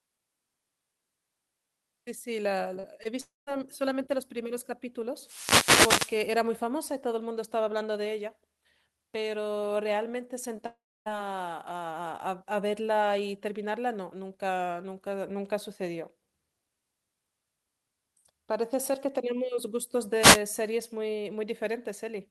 sí, sí, la, la- he visto sol- solamente los primeros capítulos porque era muy famosa y todo el mundo estaba hablando de ella. pero realmente sentarme a, a- a- a verla y terminarla, no, nunca, nunca, nunca sucedió. Parece ser que tenemos gustos de series muy, muy diferentes, Eli.